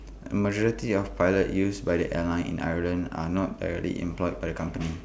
A majority of pilots used by the airline in Ireland are not directly employed by the company